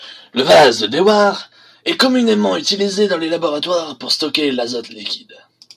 Le vase de Dewar est communément utilisé dans les laboratoires pour stocker l'azote liquide.